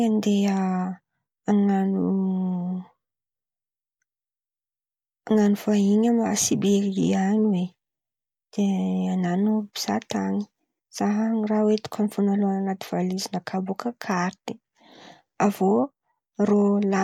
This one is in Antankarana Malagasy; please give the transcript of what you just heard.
andeha a- an̈ano an̈ano vahiny an̈y Siberia an̈y oe. Ke han̈ano mpizaha tan̈y zah any, raha hoentiko voalalohan̈y an̈aty valizy nakà bôka karity, avô rô